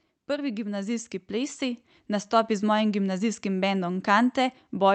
Prvi gimnazijski plesi, nastopi z mojim gimnazijskim bendom Kante, boji